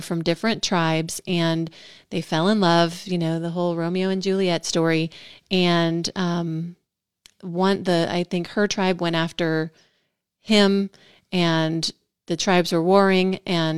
from different tribes, and they fell in love. You know, the whole Romeo and Juliet story, and um, one the I think her tribe went after him and the tribes were warring and